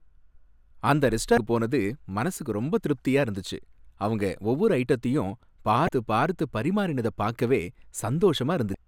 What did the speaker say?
அந்த ரெஸ்டாரண்டுக்கு போனது மனசுக்கு ரொம்ப திருப்தியா இருந்துச்சு. அவங்க ஒவ்வொரு ஐட்டத்தையும் பார்த்து பார்த்து பரிமாறினத பாக்கவே சந்தோஷமா இருந்துச்சு.